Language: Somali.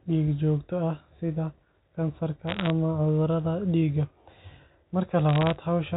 dhiig joogto ah sida kansarka ama cudurrada dhiigga. Marka labaad, hawshan